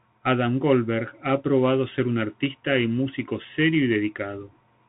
Adam Goldberg ha probado ser un artista y músico serio y dedicado.